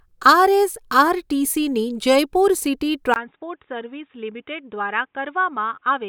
આરએસઆરટીસીની Jaipur city transport service limited દ્વારા કરવામાં આવે